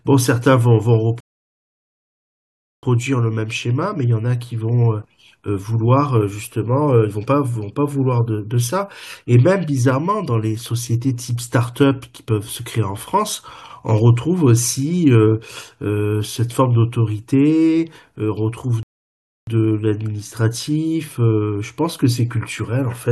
bon, certains vont, vont reproduire le même schéma, mais il y en a qui vont euh, euh, vouloir euh, justement, euh, ils vont pas, vont pas vouloir de, de ça. Et même bizarrement, dans les sociétés type start-up qui peuvent se créer en France, on retrouve aussi euh, euh, cette forme d'autorité, euh, on retrouve de, de l'administratif. euh, je pense que c'est culturel en fait.